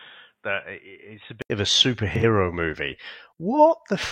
that it's a bit of a superhero movie. What the